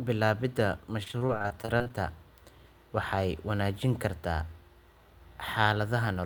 Bilaabida mashruuca taranta waxay wanaajin kartaa xaaladaha